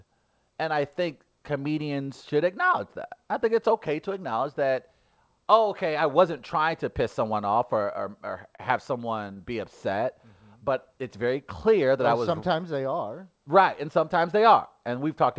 And I think comedians should acknowledge that. I think it's okay to acknowledge that, oh, okay, I wasn't trying to piss someone off or, or, or have someone be upset, mm-hmm. but it's very clear that well, I was. Sometimes they are. Right, and sometimes they are. And we've talked